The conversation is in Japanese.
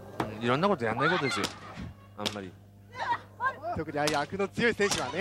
いろんなことやんないことですよあんまり特にああいう悪の強い選手は